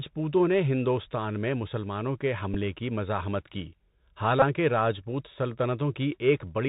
راجپوتوں نے ہندوستان میں مسلمانوں کے حملوں کی مزاحمت کی، حالانکہ راجپوت سلطنتوں کی ایک بڑی